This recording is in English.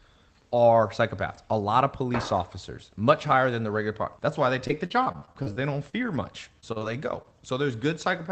are psychopaths. A lot of police officers, much higher than the regular part. That's why they take the job because they don't fear much. So they go. So there's good psychopaths